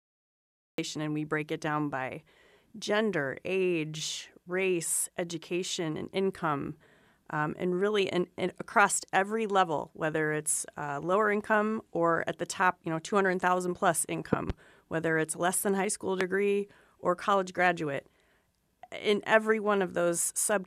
among population and we break it down by gender, age, race, education, and income. Um, and really in, in, across every level, whether it's uh, lower income or at the top, you know, 200,000 plus income, whether it's less than high school degree or college graduate. In every one of those